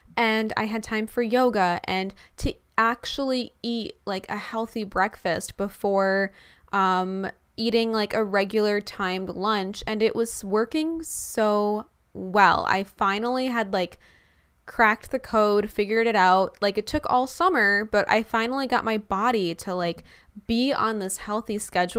And I had time for yoga and to actually eat like a healthy breakfast before um, eating like a regular timed lunch. And it was working so well. I finally had like cracked the code, figured it out. Like it took all summer, but I finally got my body to like be on this healthy schedule